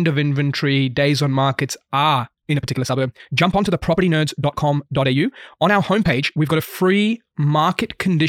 of inventory days on markets are in a particular suburb, jump onto the propertynerds.com.au. On our homepage, we've got a free market